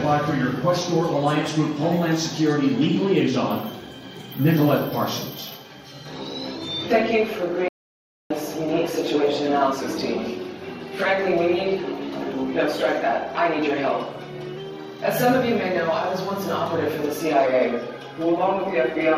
by for your Questor Alliance Group Homeland Security Lead Liaison, Nicolette Parsons. Thank you for agreeing this unique situation analysis team. Frankly, we need, no, strike that. I need your help. As some of you may know, I was once an operative for the CIA, who along with the